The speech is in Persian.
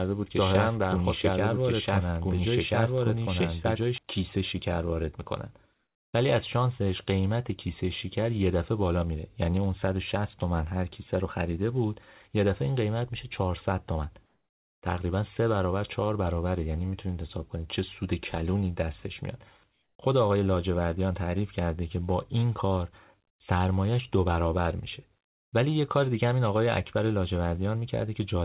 ظاهرا درخواست کرده بود که 60 گونی شکر وارد کنند به جای 60 گونی 600 کیسه شکر وارد میکنند ولی از شانسش قیمت کیسه شکر یه دفعه بالا میره یعنی اون 160 تومن هر کیسه رو خریده بود یه دفعه این قیمت میشه 400 تومن تقریبا سه برابر چهار برابره یعنی میتونید حساب کنید چه سود کلونی دستش میاد خود آقای لاجوردیان تعریف کرده که با این کار سرمایش دو برابر میشه ولی یه کار دیگه این آقای اکبر لاجوردیان میکرده که